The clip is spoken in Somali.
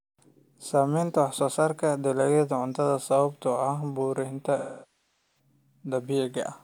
Saamaynta wax soo saarka dalagyada cuntada sababtoo ah burburinta dabiiciga ah.